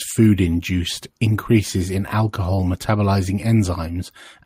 food-induced increases in alcohol-metabolizing enzymes